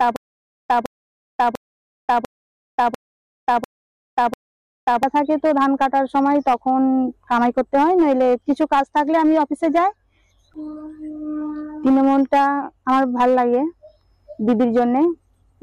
থাকে তো ধান কাটার সময় তখন কামাই করতে হয় নইলে কিছু কাজ থাকলে আমি অফিসে যাই তৃণমূলটা আমার ভাল লাগে দিদির জন্য